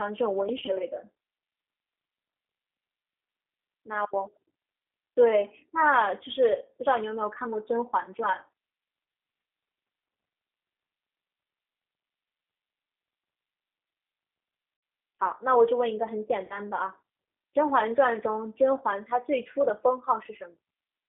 长这种文学类的。那我对，那就是不知道你有没有看过《甄嬛传》？好，那我就问一个很简单的啊，《甄嬛传》中甄嬛她最初的封号是什么？